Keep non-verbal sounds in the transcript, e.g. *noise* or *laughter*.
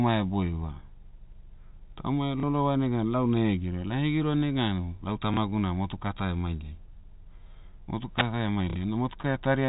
tauma *hesitation* boiva. Tauma *hesitation* lolova negan lau na hegiro. Na hegiro negana, lau tamagu na motuka ta *hesitation* mailaia. Motuka ta *hesitation* mailaia. Una motuka *hesitation* taria